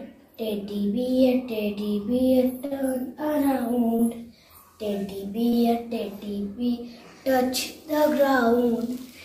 Teddy Bear, Teddy Bear, turn around. Teddy Bear, Teddy Bear touch the ground.